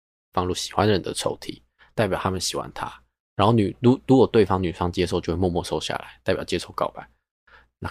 生证放入喜欢人的抽屉，代表他们喜欢他。然后女如如果对方女方接受，就会默默收下来，代表接受告白。那